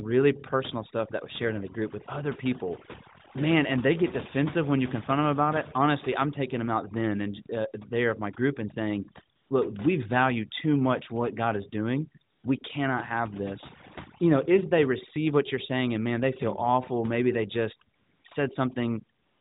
really personal stuff that was shared in the group with other people Man, yeah. and they get defensive when you confront them about it. Honestly, I'm taking them out then and uh, there of my group and saying, look, we value too much what God is doing. We cannot have this. You know, if they receive what you're saying and man, they feel mm. awful, maybe they just said something,